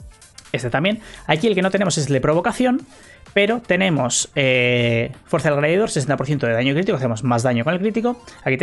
este también. Aquí el que no tenemos es el de provocación, pero tenemos eh, fuerza del gladiador, 60% de daño crítico, hacemos más daño con el crítico. Aquí